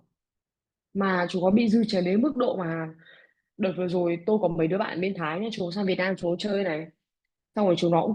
mà chúng nó bị dư chấn đến mức độ mà đợt vừa rồi tôi có mấy đứa bạn bên Thái nhá chúng nó sang Việt Nam chúng nó chơi này xong rồi chúng nó cũng